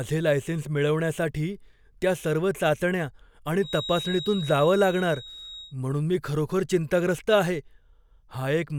माझे लायसेन्स मिळवण्यासाठी त्या सर्व चाचण्या आणि तपासणीतून जावं लागणार म्हणून मी खरोखर चिंताग्रस्त आहे. हा एक